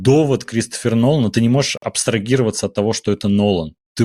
довод Кристофера Нолана, ты не можешь абстрагироваться от того, что это Нолан. Ты